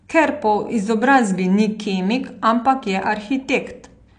Ker po izobrazbi ni kemik, ampak je arhitekt.